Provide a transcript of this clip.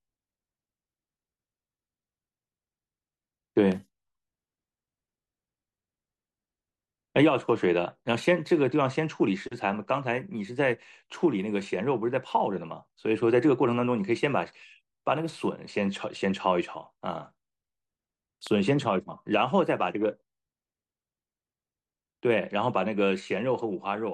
对。哎，要焯水的，然后先这个地方先处理食材嘛。刚才你是在处理那个咸肉，不是在泡着的吗？所以说，在这个过程当中，你可以先把把那个笋先焯，先焯一焯啊，笋先焯一焯，然后再把这个对，然后把那个咸肉和五花肉，